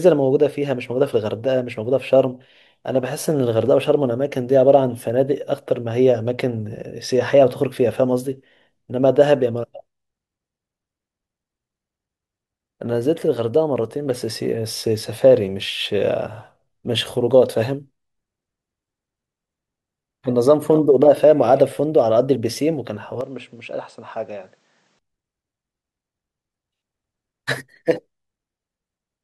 اللي موجوده فيها مش موجوده في الغردقه مش موجوده في شرم انا بحس ان الغردقه وشرم الاماكن دي عباره عن فنادق اكتر ما هي اماكن سياحيه وتخرج فيها فاهم قصدي انما دهب يا مر... انا نزلت الغردقه مرتين بس سي... س- سفاري مش آه، مش خروجات فاهم كان نظام فندق بقى فاهم وقعدة في فندق على قد البسيم وكان حوار مش مش احسن حاجه يعني